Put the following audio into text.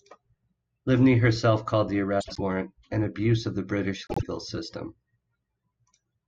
Livni herself called the arrest warrant "an abuse of the British legal system".